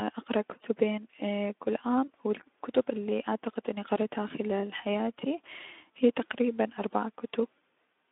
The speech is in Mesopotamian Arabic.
اقرا كتبين كل عام و عدد الكتب الي اعتقد اني قريتها خلال حياتي هي تقريبا اربع كتب.